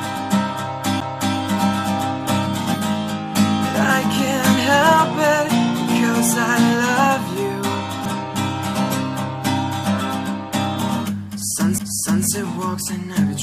sunset walks I never